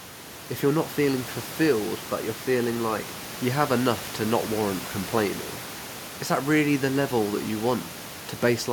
if you're not feeling fulfilled but you're feeling like you have enough to not warrant complaining, is that really the level that you want to baseline